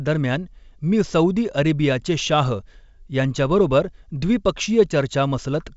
दरम्यान, मी सऊदी अरेबियाचे शाह यांच्याबरोबर व्दिपक्षीय चर्चा मसलत